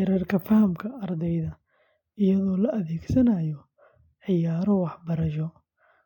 heerka fahamka ardayda, iyadoo la adeegsanayo ciyaaro waxbarasho,